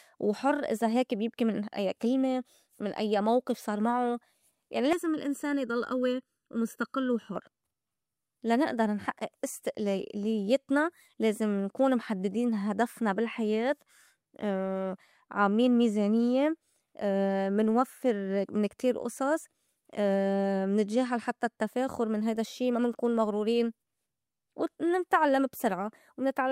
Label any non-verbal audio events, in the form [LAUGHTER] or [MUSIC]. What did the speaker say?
[NOISE] وحُر إذا هيك بيبكي من أيّا كلمة من أيّا موقف صار معو يعني لازم الإنسان يضل أوي ومُستقل وحُر. لا نئدر نحئّئ استقلاليتنا لازم نكون محدّدين هدفنا بالحياة، [HESITATION] عاملين ميزانيّة، [HESITATION] منوفّر من كتير أصص، [HESITATION] منتجاهل حتّى التفاخُر من هيدا الشّي ما منكون مغرورين، ونتعلّم بسرعة ونتعلّم